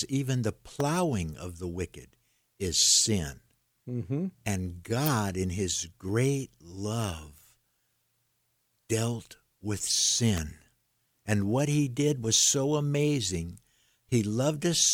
even the plowing of the wicked is sin. Mm-hmm. And God, in His great love, dealt with sin. And what He did was so amazing. He loved us